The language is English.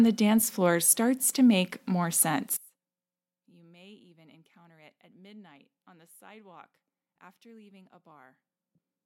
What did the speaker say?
the dance floor starts to make more sense. You may even encounter it at midnight on the sidewalk after leaving a bar.